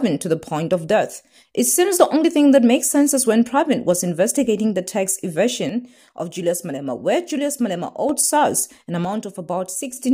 Pravin to the point of death? It seems the only thing that makes sense is when Pravin was investigating the tax evasion of Julius Malema, where Julius Malema owed SARS an amount of about 16